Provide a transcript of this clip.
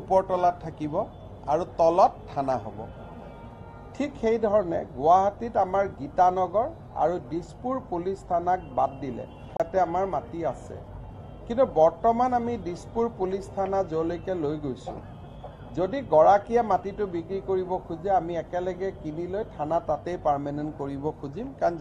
ওপৰতলাত থাকিব আৰু তলত থানা হ'ব ঠিক সেইধৰণে গুৱাহাটীত আমাৰ গীতানগৰ আৰু দিছপুৰ পুলিচ থানাক বাদ দিলে জেগাতে আমাৰ মাটি আছে কিন্তু বৰ্তমান আমি দিছপুৰ পুলিচ থানা য'লৈকে লৈ গৈছোঁ যদি গৰাকীয়ে মাটিটো বিক্ৰী কৰিব খোজে আমি একেলগে কিনি লৈ থানা তাতেই পাৰ্মানেণ্ট কৰিব খুজিম কাৰণ